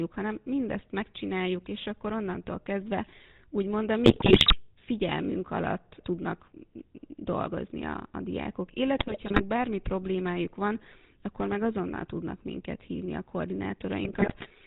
hanem mindezt megcsináljuk, és akkor onnantól kezdve úgymond a mi kis figyelmünk alatt tudnak dolgozni a, a diákok. Illetve, hogyha meg bármi problémájuk van, akkor meg azonnal tudnak minket hívni a koordinátorainkat,